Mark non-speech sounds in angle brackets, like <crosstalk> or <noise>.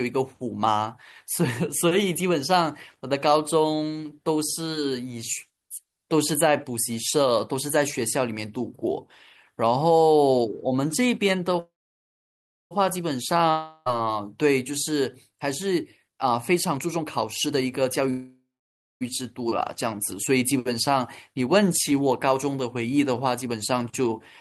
有一个虎妈，所以 <laughs> 所以基本上我的高中都是以学都是在补习社，都是在学校里面度过。然后我们这边的话，基本上啊、呃对，就是还是啊、非常注重考试的一个教育制度啦，这样子。所以基本上，你问起我高中的回忆的话，基本上就